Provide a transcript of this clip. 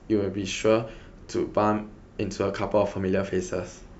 you'll be sure to bump into a couple of familiar faces